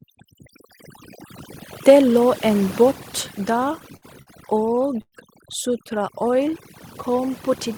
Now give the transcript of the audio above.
- Det lå en båt der, og "Sotraoil" kom borti